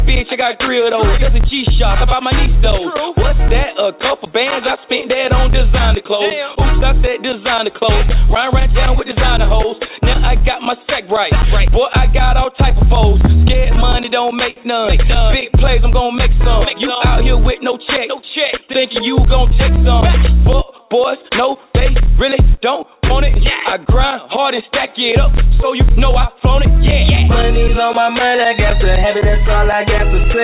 bitch, I got three of those. That's a G-Shock, I bought my niece those. True. What's that? A couple bands, I spent that on designer clothes. Damn. Oops, I said designer clothes. Run ran down with designer hoes. Now I got my sack right. right. Boy, I got all type of foes. Scared money don't make none. Make none. Big plays, I'm gonna make some. Make you some. out here with no check. No check. Thinking you gonna check some. Back. Fuck boys, no really don't want it. Yeah. I grind hard and stack it up, so you know I flown it. Yeah. Money's on my mind, I got to have it. That's all I got to say.